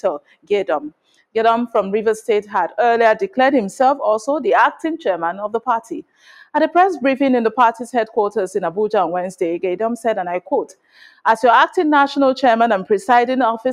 Giadom. Giadom from River State had earlier declared himself also the acting chairman of the party. At a press briefing in the party's headquarters in Abuja on Wednesday, Giadom said, and I quote, as your acting national chairman and presiding office